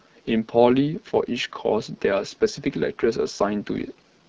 in poly for each course there are specific lecturers assigned to IT